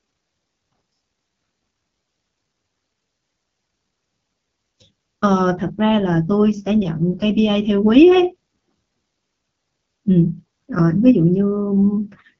Ờ, thật ra là tôi sẽ nhận KPI theo quý ấy ừ. Ờ, ví dụ như